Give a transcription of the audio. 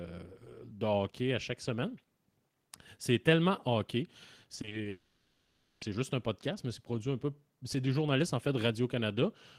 de hockey à chaque semaine. C'est tellement hockey. C'est juste un podcast, mais c'est produit un peu c'est des journalistes en fait de Radio-Canada,